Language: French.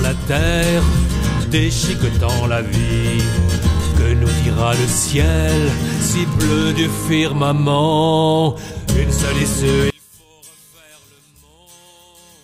la terre, déchiquetant la vie. Que nous dira le ciel si bleu du firmament Une seule issue, il faut refaire le monde.